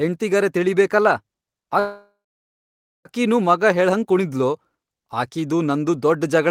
ಹೆಂಡ್ತಿಗರೇ ತಿಳೀಬೇಕಲಾ ಅಕಿನೂ ಮಗಾ ಹೇಳ್ಹಂಗ್ ಕುಣದ್ಲು ಆಕೀದೂ ನಂದೂ ದೊಡ್ಡ್ ಜಗಳಾ,